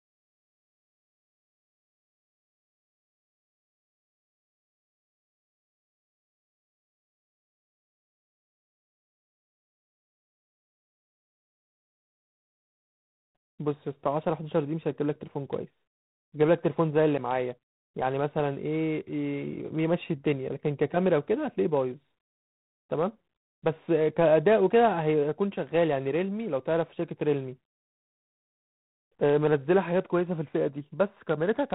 بص يا اسطى 10 11 دي مش هتجيب لك تليفون كويس هتجيب لك تليفون زي اللي معايا يعني مثلا ايه, إيه يمشي الدنيا لكن ككاميرا وكده هتلاقيه بايظ تمام بس آه، كأداء وكده هيكون شغال يعني ريلمي لو تعرف شركة ريلمي آه، منزلة حاجات كويسة في الفئة دي بس كاميرتها